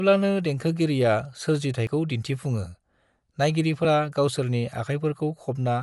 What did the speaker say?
जेब्लानो देंखोगिरिया सोरजिथायखौ दिन्थिफुङो, नायगिरिफोरा गावसोरनि आखायफोरखौ खबना